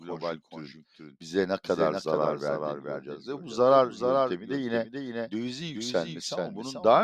global konjünktürün bize ne kadar zarar verdiğini göreceğiz. Ve bu zarar yöntemi de yine dövizin yükselmesi ama